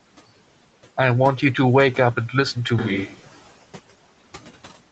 I want you to wake up and listen to me